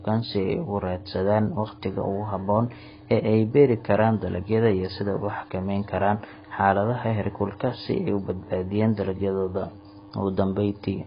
si ay ugu raadsadaan waqtiga ugu haboon ee ay beeri karaan dalagyada iyo sida ay u xakameyn karaan xaaladaha heerkulka si ay u badbaadiyaan dalagyadooda. Ugu dambeyntii,